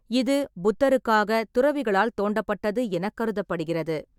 இது புத்தருக்காகத் துறவிகளால் தோண்டப்பட்டது எனக் கருதப்படுகிறது.